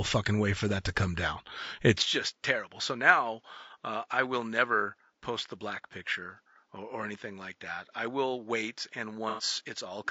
fucking way for that to come down. It's just terrible. So now uh, I will never post the black picture or, or anything like that. I will wait, and once it's all